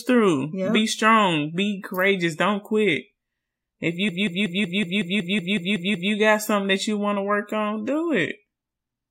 through. Yep. Be strong. Be courageous. Don't quit. If you got something that you want to work on, do it.